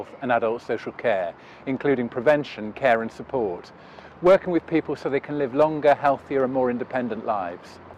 and adult social care, including prevention, care and support, working with people so they can live longer, healthier and more independent lives.